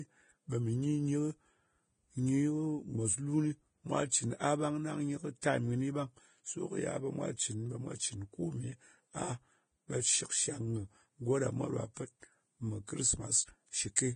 miniyi yi mos lun mwa cin a bang ɗang yi kɨ time gyi ɓang. Mwa cin mwa cin kome a ɓa shik shang goɗa mwado a pat me krismas shike,